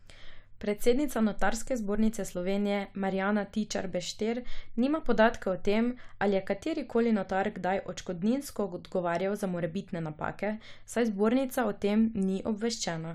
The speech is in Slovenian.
Predsednica Notarske zbornice Slovenije Marjana Tičar Bešter nima podatka o tem, ali je kateri koli notar kdaj odškodninsko odgovarjal za morebitne napake, saj zbornica o tem ni obveščena.